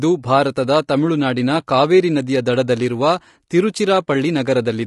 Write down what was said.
ಇದು ಭಾರತದ ತಮಿಳುನಾಡಿನ ಕಾವೇರಿ ನದಿಯ ದಡದಲ್ಲಿರುವ ತಿರುಚಿರಾಪಳ್ಳಿ ನಗರದಲ್ಲಿದೆ.